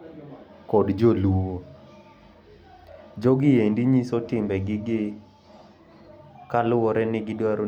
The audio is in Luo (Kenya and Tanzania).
kod joluo. Jogi endi ng'iso timbe gigi kaluore ni gidwaro